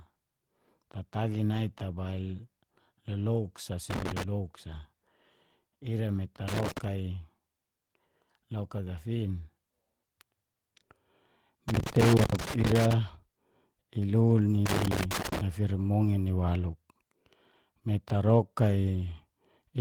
tatagi tabail lelouk sa sebi lelouk sa ira me taroka i lauk a gafin, mi tei waluk ira ilu nini na firamongin i waluk. Me taroka i